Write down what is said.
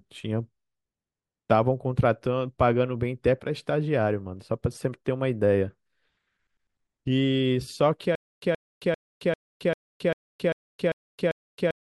Tinha, estavam contratando, pagando bem até para estagiário, mano, só para sempre ter uma ideia. E só que